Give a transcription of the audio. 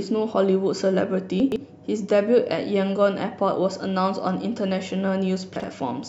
is no Hollywood celebrity his debut at Yangon airport was announced on international news platforms